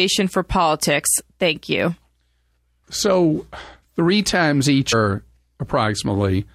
station for politics. Thank you. So, three times each year, approximately